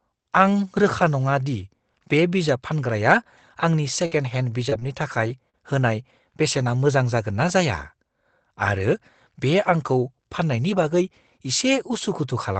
आं रोखा नङा दि बे बिजाब फानग्राया आंनि सेकेन्ड हेन्ड बिजाबनि थाखाय होनाय बेसेना मोजां जागोन ना जाया, आरो बे आंखौ फान्नायनि बागै इसे उसु-खुथु